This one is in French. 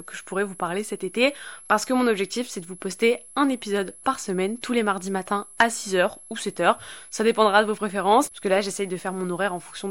que je pourrais vous parler cet été parce que mon objectif c'est de vous poster un épisode par semaine tous les mardis matin à 6h ou 7h. Ça dépendra de vos préférences parce que là j'essaye de faire mon horaire en fonction